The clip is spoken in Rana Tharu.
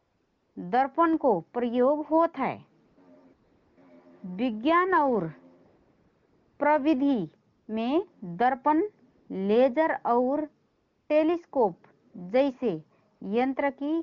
दर्पन्को प्रयोग होत हए । विज्ञान और प्रविधीमे दर्पन लेजर और टेलिस्कोप जैसे यन्त्रकी